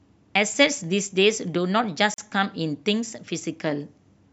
assets these days do not just come in things physical